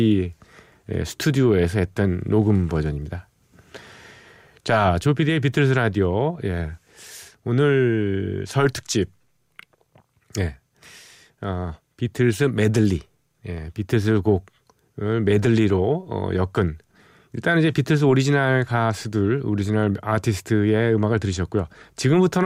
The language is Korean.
예, 스튜디오에서 했던 녹음 버전입니다. 자, 조피디의 비틀스 라디오. 예. 오늘 설 특집. 예. 어, 비틀스 메들리. 예. 비틀스 곡을 메들리로 어, 엮은 일단 이제 비틀스 오리지널 가수들, 오리지널 아티스트의 음악을 들으셨고요. 지금부터는